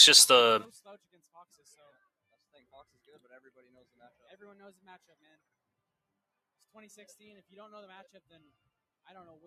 just the. No uh, slouch against Foxes, so. That's the thing. Fox is good, but everybody knows the matchup. Everyone knows the matchup, man. It's 2016. If you don't know the matchup, then I don't know